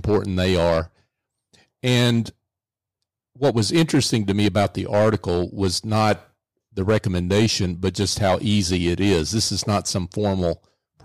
important they are, and what was interesting to me about the article was not the recommendation, but just how easy it is. This is not some formal